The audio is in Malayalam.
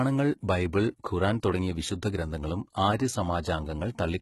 പുരാണങ്ങൾ, ബൈബിൾ, ഖുർആൻ തുടങ്ങിയ വിശുദ്ധഗ്രന്ഥങ്ങളും ആര്യസമാജാംഗങ്ങൾ